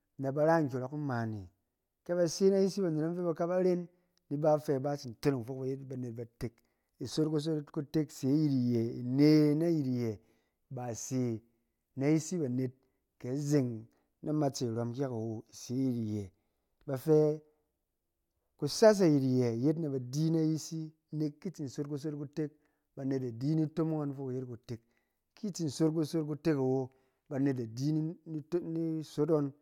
Na ban a kyɔrɔk inɔaane, ke ba se na yisi ba net yɔng fɛ ba kaba ren iba fɛ ba nit sin tonong fok iba yet banet ba tek. Isot kusot kutek se yit iyɛ ine na ayit iyɛ ba ise na yisi banet ke azeng na amatse irom kyɛk awo, ise ayit iyɛ, ba fɛ ku sas ayit yɛ yet na ta di na ayisi nek ki itsin sot kusot kutek banet da di ni kutomong ngɔn fi kayet katek. Ki itsin kosot kutek awo banet dadi ni ni to ni sot ngɔnng